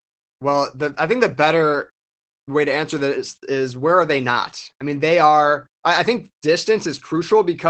Well, the, I think the better way to answer that is, is where are they not? I mean, they are, I, I think distance is crucial